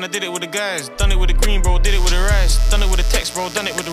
I did it with the guys, done it with the green, bro, did it with the rice. Done it with the text, bro, done it with the